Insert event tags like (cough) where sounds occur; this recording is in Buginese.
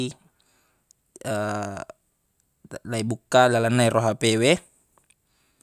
(hesitation) leibukka lalenna ero hape we